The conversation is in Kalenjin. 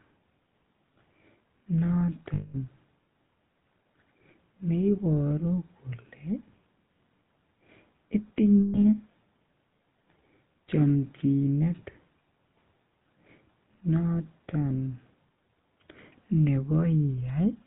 noton neboru kolee itinye chomchinet noton nebo iyai